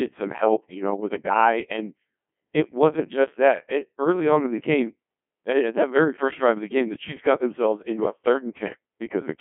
some help, you know, with a guy. And it wasn't just that. It, early on in the game, that, eh, eh, that very first drive of the game, the Chiefs got themselves into a third and 10 because of a